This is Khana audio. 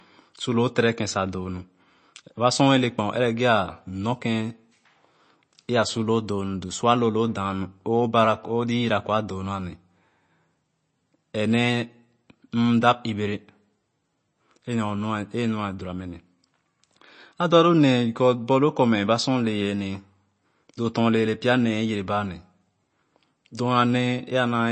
su loo tere kèm sa doo nu aba sor oyele kpaa ɛrɛ ba sor a ye le kpaa ɛrɛ nor kèn a suloo do manu doo sua aloo lo daa nu o bara o ziì yere kor a doo nu ane e nee m dap ìbere e nor nu a dora mɛ ne a do ado nee because borloo kor ɛreba sor o le yee nee o torn leelee pya nee a yereba a ne dorna nee e naa